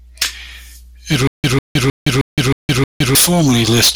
It was formerly listed